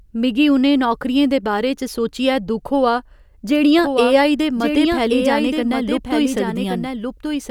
मिगी उ'नें नौकरियें दे बारे च सोचियै दुख होआ जेह्ड़ियां एआई दे मते फैली जाने कन्नै लुप्त होई सकदियां न।